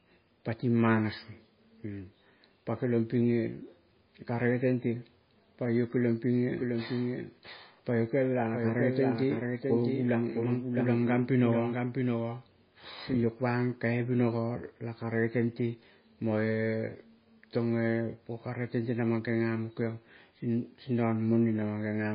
pa iyo keliong ping eh pa iyo kela kerege tente koing gulang kambinogo iyo kuang kaibinogo la karege tente mo-e tong eh po karege tente namang kegio mo sindaon mone na mang gega